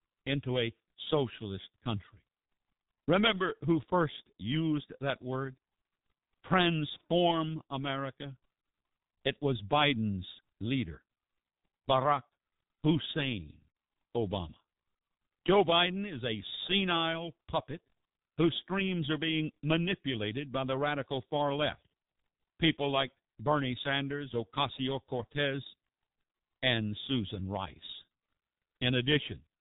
into a socialist country. Remember who first used that word? transform America? It was Biden's leader, Barack Hussein Obama. Joe Biden is a senile puppet whose streams are being manipulated by the radical far left. People like Bernie Sanders, Ocasio Cortez, and Susan Rice, in addition